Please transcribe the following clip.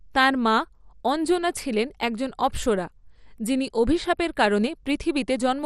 তাঁর মা অঞ্জনা ছিলেন একজন অপ্সরা যিনি অভিশাপের কারণে পৃথিবীতে